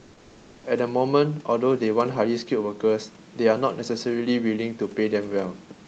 at the moment although they want highly skilled workers they are not necessarily willing to pay them well